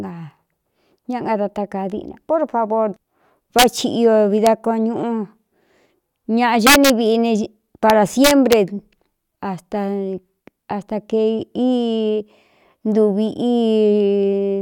ñaꞌa nga da ta kaa diꞌna por fabor vá chi io vi dá kon ñuꞌu ñaꞌa géeni viꞌi ne para siémpre asta kē í ntuvi íi